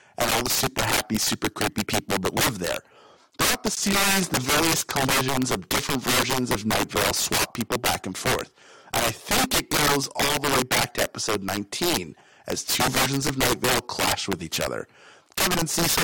and all the super happy, super creepy people that live there. Throughout the series, the various collisions of different versions of Night Vale swap people back and forth. And I think it goes all the way back to episode 19, as two versions of Night Vale clash with each other. Kevin and Cecil